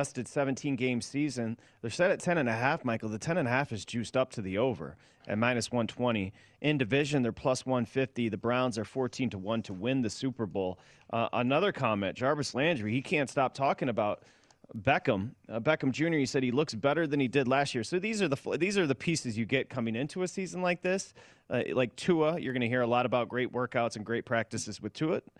adjusted 17 game season, they're set at 10 and a half, Michael. The 10 and a half is juiced up to the over at minus 120. In division, they're plus 150. The Browns are 14 to 1 to win the Super Bowl. Uh, another comment, Jarvis Landry, he can't stop talking about Beckham, uh, Beckham Jr. He said he looks better than he did last year. So these are the these are the pieces you get coming into a season like this. Uh, like Tua, you're going to hear a lot about great workouts and great practices with Tua.